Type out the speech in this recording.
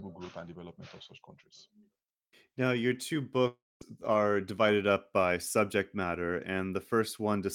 growth and development of such countries. Now, your two books are divided up by subject matter, and the first one